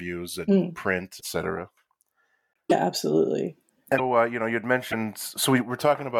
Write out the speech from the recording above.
interviews and mm. print, etc. Yeah, absolutely. And so, uh, you know, you'd mentioned. So we were talking